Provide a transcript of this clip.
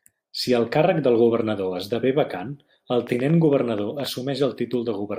Si el càrrec del governador esdevé vacant, el tinent governador assumeix el títol de